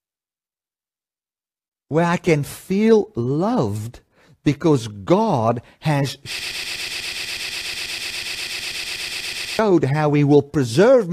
Where I can feel loved because God has shown showed how He will preserve